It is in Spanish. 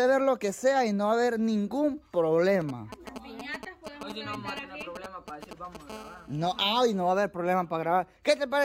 haber lo que sea y no haber ningún problema podemos Hoy no problema para decir vamos a grabar. No, ay, no va a haber problema para grabar. ¿Qué te